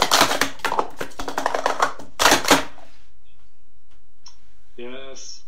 Yes,